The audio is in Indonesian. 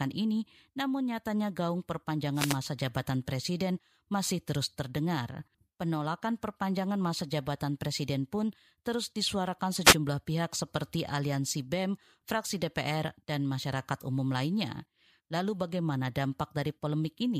ini, namun nyatanya gaung perpanjangan masa jabatan presiden masih terus terdengar. Penolakan perpanjangan masa jabatan presiden pun terus disuarakan sejumlah pihak seperti aliansi BEM, fraksi DPR, dan masyarakat umum lainnya. Lalu bagaimana dampak dari polemik ini